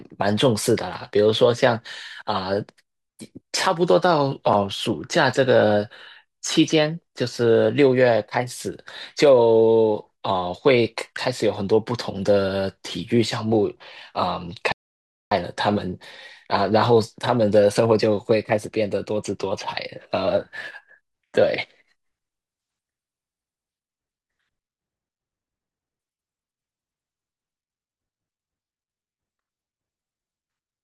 蛮重视的啦。比如说像啊、呃差不多到哦、呃暑假这个期间，就是六月开始就啊、呃会开始有很多不同的体育项目啊、呃开赛了，他们。啊，然后他们的生活就会开始变得多姿多彩。呃，对，